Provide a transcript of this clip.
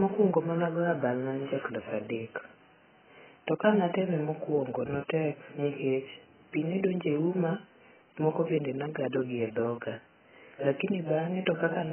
mokwongo manago abal nean ja klas adek. To kanateme mokwongo notek nikech pi nedonjeuoma, moke bende nagado gi e dhoga. Lakini bang'e to kaka